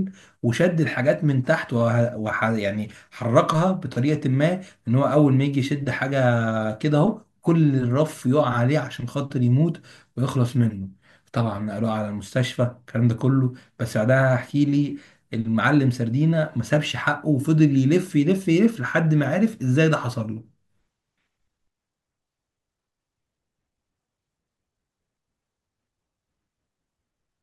وشد الحاجات من تحت وه... وح... يعني حركها بطريقة ما ان هو اول ما يجي يشد حاجه كده اهو كل الرف يقع عليه عشان خاطر يموت ويخلص منه طبعا نقلوه على المستشفى الكلام ده كله بس بعدها احكي لي المعلم سردينا ما سابش حقه وفضل يلف يلف يلف لحد ما عرف ازاي ده حصل له